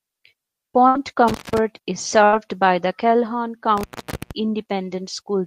Point Comfort is served by the Calhoun County Independent School